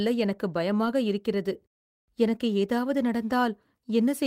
எனக்கு பயமாக இருக்கிறது. எனக்கு ஏதாவது நடந்தால் என்ன